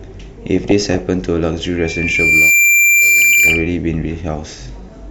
if this happened to A luxury residential block everyone would already been rehoused